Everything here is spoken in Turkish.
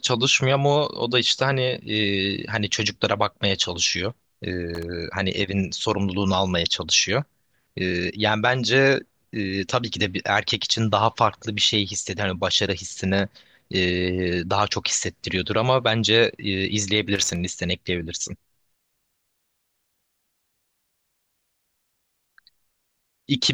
çalışmıyor ama o, o da işte hani e, hani çocuklara bakmaya çalışıyor. E, hani evin sorumluluğunu almaya çalışıyor. E, yani bence e, tabii ki de bir erkek için daha farklı bir şey hissediyor. Hani başarı hissini e, daha çok hissettiriyordur ama bence e, izleyebilirsin, listene ekleyebilirsin.